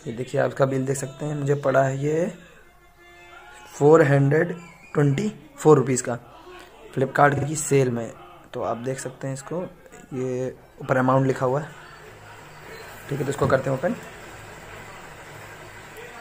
ये देखिए आपका बिल देख सकते हैं मुझे पड़ा है ये four hundred twenty four rupees का फ्लिपकार्ट की सेल में तो आप देख सकते हैं इसको ये ऊपर अमाउंट लिखा हुआ है ठीक है तो इसको करते हैं ओपन